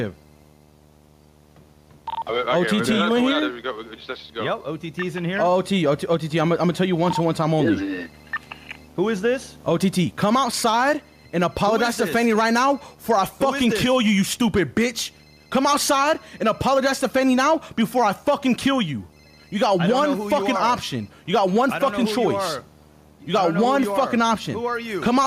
Okay, OTT, you in here? Yep, OTT's in here. Oh, OT, OT, OTT, I'm, I'm gonna tell you once and one time only. Who is this? OTT, come outside and apologize to Fanny right now for I fucking kill you, you stupid bitch. Come outside and apologize to Fanny now before I fucking kill you. You got one fucking you option. You got one fucking choice. You, you got one you fucking option. Who are you? Come